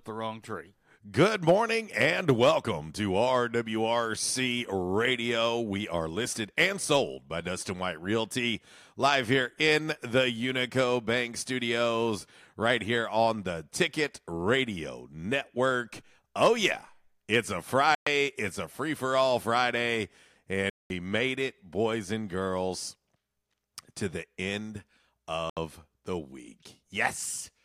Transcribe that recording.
the wrong tree. Good morning and welcome to RWRC Radio. We are listed and sold by Dustin White Realty live here in the Unico Bank Studios, right here on the Ticket Radio Network. Oh, yeah, it's a Friday, it's a free for all Friday, and we made it, boys and girls, to the end of the week. Yes,